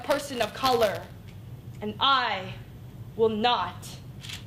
person of color, and I will not